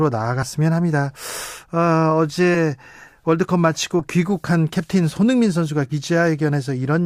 나아갔으면 합니다. 어, 어제 월드컵 마치고 귀국한 캡틴 손흥민 선수가 기자회견에서 이런